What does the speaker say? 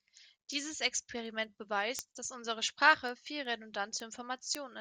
Dieses Experiment beweist, dass unsere Sprache viel redundante Information